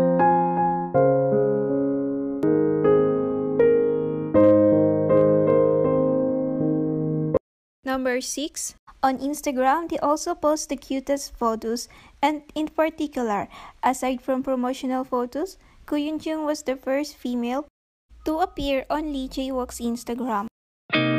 Number 6. On Instagram, they also post the cutest photos, and in particular, aside from promotional photos, Yoon Jung was the first female to appear on Lee Jaywalk's Instagram.